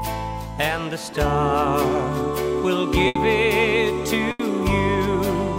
and the star will give it to you